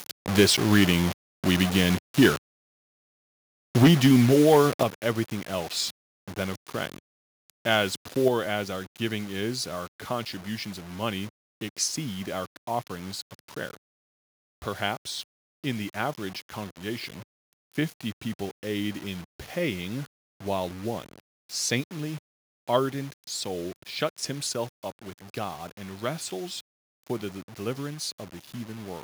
this reading we begin here. We do more of everything else than of praying. As poor as our giving is, our contributions of money exceed our offerings of prayer. Perhaps in the average congregation, 50 people aid in paying, while one saintly, ardent soul shuts himself up with God and wrestles for the deliverance of the heathen world.